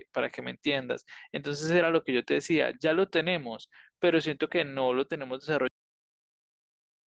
para que me entiendas. Entonces era lo que yo te decía, ya lo tenemos, pero siento que no lo tenemos desarrollado